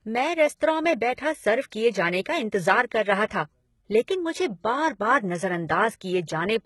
मैं रेस्तरां में बैठा सर्व किए जाने का इंतज़ार कर रहा था लेकिन मुझे बार बार नजरअंदाज किए जाने